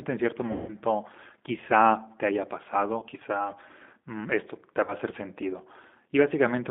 en cierto momento quizá te haya pasado, quizá mm, esto te va hacer sentido. Y básicamente